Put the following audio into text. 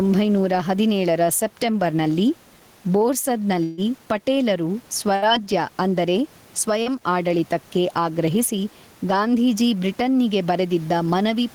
ಒಂಬೈನೂರ ಹದಿನೇಳರ ಸೆಪ್ಟೆಂಬರ್‌ನಲ್ಲಿ, ಬೋರ್ಸದ್‌ನಲ್ಲಿ, ಪಟೇಲರು, ಸ್ವರಾಜ್ಯ ಅಂದರೆ ಸ್ವಯಂ ಆಡಳಿತಕ್ಕೆ ಆಗ್ರಹಿಸಿ ಗಾಂಧೀಜಿ ಬ್ರಿಟನ್ನಿಗೆ ಬರೆದಿದ್ದ